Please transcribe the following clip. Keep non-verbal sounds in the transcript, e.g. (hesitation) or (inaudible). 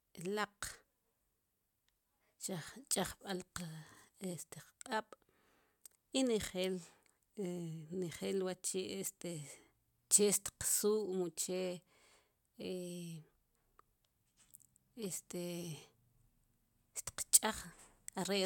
laq ch'ajb'al este qq'ab' i nejel nejel wachi' este che txuu' mu che (hesitation) este xtqch'aj are'